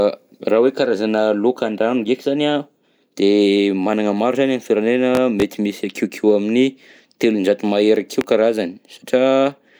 Raha hoe karazana lôka an-drano ndreky zany an, de managna maro zany ny firenena mety misy akeokeo amin'ny telonjato mahery akeo karazagny, satria